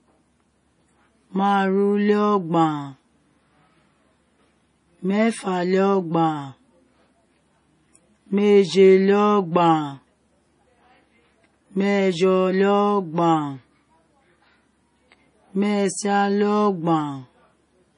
máàru-le-ọgban. meẹfa-le-ọgban, méèjé-le-ọgban meẹjọ-le-ọgban, meẹsan-le-ọgban